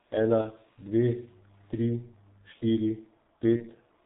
Ena, dve, tri, štiri, pet ...